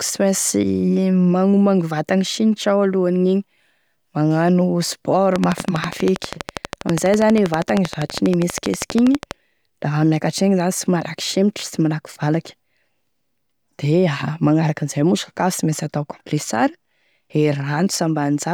koa sy mainsy manomagny vatagny signitry aho alohan'igny, magnano sport mafimafy eky, amin'izay zany e vatagny zatra gne mihetsiketsiky igny, da miakatry egny zany sy malaky sempotry, sy malaky valaky, de a magnaraky an'izay moa sakafo sy mainsy atao complet tsara, e rano sy ambaninzavatry,